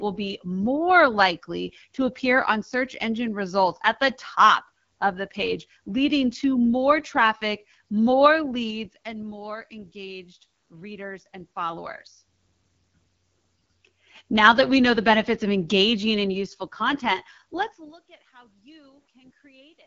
will be more likely to appear on search engine results at the top of the page, leading to more traffic, more leads, and more engaged readers and followers. Now that we know the benefits of engaging and useful content, let's look at how you can create